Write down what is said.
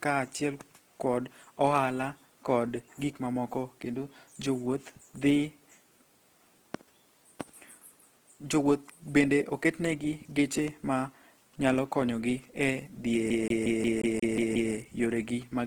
kaachiel kod ohala kod gikmamoko kendo jowuoth bende oketnegi geche manyalo konyogi e dhi e yoregi mag